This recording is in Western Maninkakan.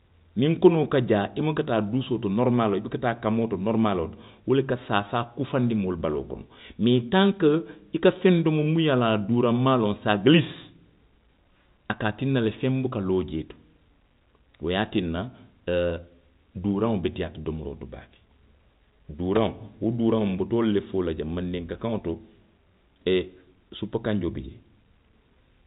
Niŋ kono ka jaa, i muka taa duusoo to norimaaloo la. i muka taa kamoo to norimaaloo la, wo le ka saasaa kufandi moolu baloo kono. Mee tanko, i ka feŋ domo muŋ ye a loŋ a duuraŋŋ maa loŋ, saa gilisi, a ka a tinna le feŋ buka loo jee to. Wo ye a tinna. ee, duuraŋo beteyaata domoroo to baake. Duuraŋo, wo duuraŋo, nbota wolu le foo la jaŋ mandinka kaŋo to e supukanjoo bi jee.